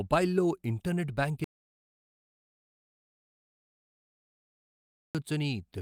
మొబైల్లో internet banking ఉండొచ్చని